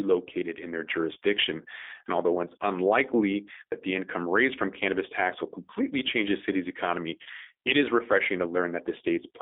located in their jurisdiction. And although it's unlikely that the income raised from cannabis tax will completely change a city's economy, it is refreshing to learn that the state's